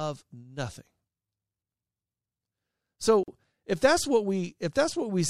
of nothing. So if that's what we if that's what we